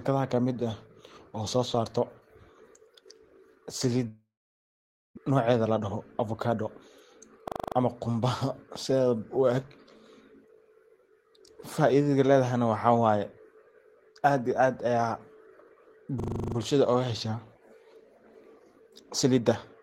shirkadaha kamid eh oo so sarta salida nocedha ladoho avocado ama gumbaha sidedha u eg faidada ay ledhahay waxa waye aad iyo aad ayey bulshadha oga hesha salida